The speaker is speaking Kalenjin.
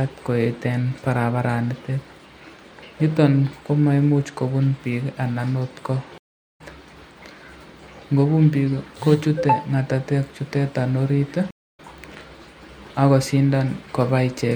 koet eng barabaranitrn, niton komaimuch kobun bik anan akot ko ngobun bik kochute ngatatek chutetan orit akosindan koba icheket